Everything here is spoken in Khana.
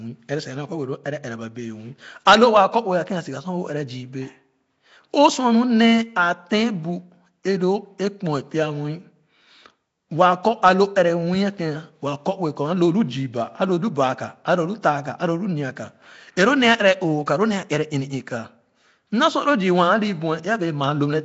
nwii é siga nee waa kɔ ue loo ɛrɛ ɛrɛba bee nwii a lo maa kɔ ue a ken siga sor o ɛrɛ zii bee o sua nu nee a ten bu cho e kpoa pya nwii waa kɔ alo o ɛrɛ nwii a ken waa kɔ kɔ a lo lu zü ba alo lu baa ka alo lu taaka alo lu nyaka é loo nee ɛrɛ ooka é loo nee a ɛrɛ mi-ii ka mna sua loo zü nwa ali buɛ é a bee maa lop ne